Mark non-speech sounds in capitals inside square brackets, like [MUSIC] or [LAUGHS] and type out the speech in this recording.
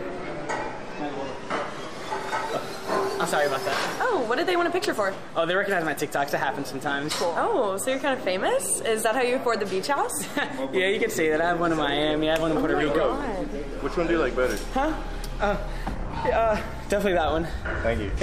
I'm sorry about that. Oh, what did they want a picture for? Oh, they recognize my TikToks. It happens sometimes. Cool. Oh, so you're kind of famous? Is that how you afford the beach house? [LAUGHS] yeah, you can see that. I have one in Miami. I have one in oh Puerto Rico. God. Which one do you like better? Huh? Uh, uh, definitely that one. Thank you.